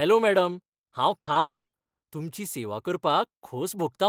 hello madam, हांव खान, तुमची सेवा करपाक खोस भोगता